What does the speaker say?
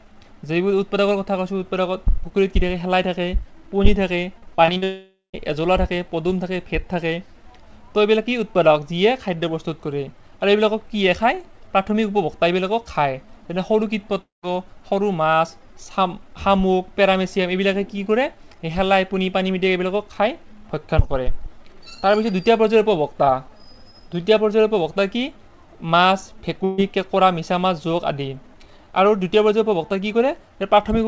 জৈৱ উৎপাদকৰ কথা কৈছোঁ উৎপাদকত পুখুৰীত কি থাকে শেলাই থাকে পনি থাকে পানী এজলা থাকে পদুম থাকে ফেট থাকে তো এইবিলাক কি উৎপাদক যিয়ে খাদ্য প্ৰস্তুত কৰে আৰু এইবিলাকক কিয়ে খায় প্ৰাথমিক উপভোক্তা এইবিলাকক খায় যেনে সৰু কীট পতংগ সৰু মাছ চাম শামুক পেৰামেচিয়াম এইবিলাকে কি কৰে শেলাই পুনি পানী মিটিয়াই এইবিলাকক খাই ভক্ষণ কৰে তাৰপিছত দ্বিতীয় পৰ্যায়ৰ উপভোক্তা দ্বিতীয় পৰ্যায়ৰ উপভোক্তা কি মাছ ভেকুলী কেঁকুৰা মিছা মাছ জোক আদি আৰু দ্বিতীয় পৰ্যায়ৰ উপভোক্তাই কি কৰে যে প্ৰাথমিক